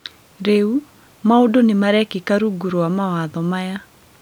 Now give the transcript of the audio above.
Rĩu, maũndũ nĩ marekika rungu rwa mawatho maya.